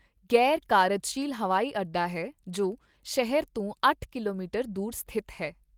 ਗ਼ੈਰ ਕਾਰਜਸ਼ੀਲ ਹਵਾਈ ਅੱਡਾ ਹੈ ਜੋ ਸ਼ਹਿਰ ਤੋਂ ਅੱਠ ਕਿਲੋਮੀਟਰ ਦੂਰ ਸਥਿਤ ਹੈ।